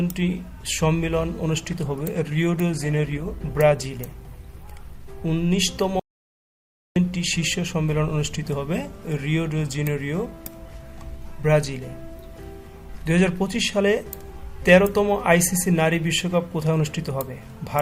twenty সম্মেলন অনুষ্ঠিত হবে রিওডো জেনেরিও ব্রাজিলে উনিশতম টোয়েন্টি শীর্ষ সম্মেলন অনুষ্ঠিত হবে রিও ডি জেনেরিও ব্রাজিলে দু সালে তেরোতম আইসিসি নারী বিশ্বকাপ কোথায় অনুষ্ঠিত হবে